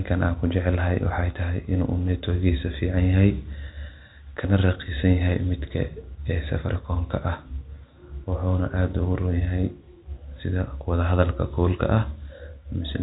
leenkan kujeclahay waxaay tahay in uu [network]giisa fican yahay kana raqiisan yahay[Safaricom]oo aad uu uroon yahay sidha wada hadalka ama